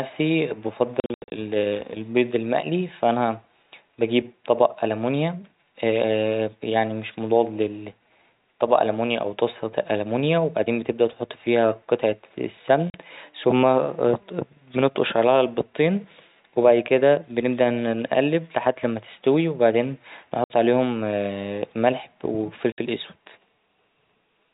نفسي بفضل ال ـ ال ـ البيض المقلي فا أنا بجيب طبق ألمونيا طبق ألمونيا أو طاسة ألمونيا وبعدين بتبدأ تحط فيها قطعة السمن ثم بنطقش عليها البضتين وبعد كده بنبدأ نقلب لحد ما تستوي وبعدين نحط عليهم ملح وفلفل أسود.